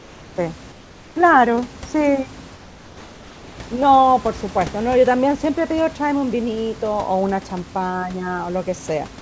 Sí. Claro, sí, No, por supuesto, no, yo también siempre pido tráeme un vinito o una champaña o lo que sea,